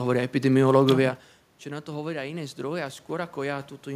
hovoria epidemiológovia, čo na to hovoria iné zdroje a skôr ako ja túto